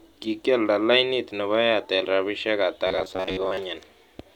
kikyolnda laini nepo airtel rabisiek ata kasarigonyen